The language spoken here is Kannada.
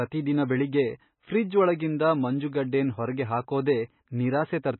ಪ್ರತಿದಿನ ಬೆಳಿಗ್ಗೆ ಫ್ರಿಜ್ ಒಳಗಿಂದ ಮಂಜುಗಡ್ಡೆನ್ ಹೊರ್ಗೆ ಹಾಕೋದೇ ನಿರಾಸೆ ತರ್ತಿದೆ.